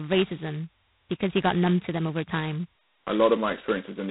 racism because he got numb to them over time. A lot of my experiences in